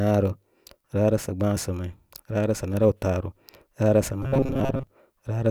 gbanarə, arək sa gbasamay, rarəksa narawtaaru, rarək sa naraw naarək, rarək